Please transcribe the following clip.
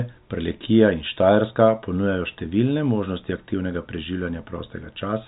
Prlekija in Štajerska ponujajo številne možnosti aktivnega preživljanja prostega časa